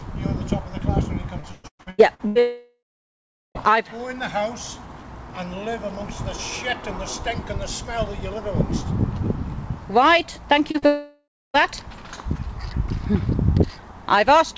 You're the top of the class when it comes to stupid. Yeah, we're I've... Go in the house and live amongst the shit and the stink and the smell that you live amongst. Right, thank you for that. Hmm. I've asked